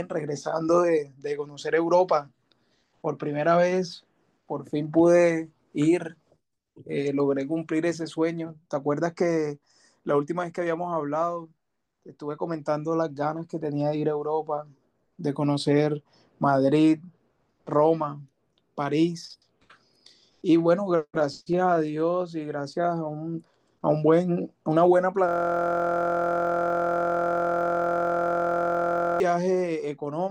regresando de, de conocer Europa por primera vez, por fin pude ir, eh, logré cumplir ese sueño. ¿Te acuerdas que la última vez que habíamos hablado, te estuve comentando las ganas que tenía de ir a Europa, de conocer Madrid, Roma, París? Y bueno, gracias a Dios y gracias a un, a un buen, una buena viaje